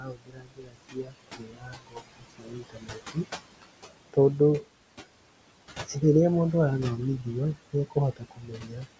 marahũthĩra njĩra cia kuoya ngombo cia intaneti tondũ rĩrĩa mũndũ athomithio, nĩ akũhota kũmenya